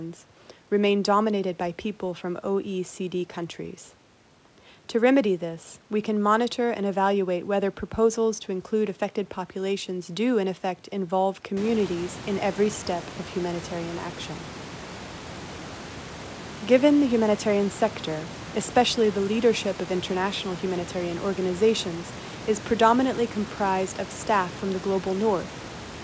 remain dominated by people from OECD countries. To remedy this, we can monitor and evaluate whether proposals to include affected populations do, in effect, involve communities in every step of humanitarian action. Given the humanitarian sector, especially the leadership of international humanitarian organizations, is predominantly comprised of staff from the global north,